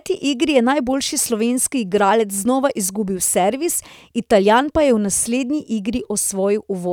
igri je najboljši slovenski igralec znova izgubil servis, Italijan pa je v naslednji igri osvojil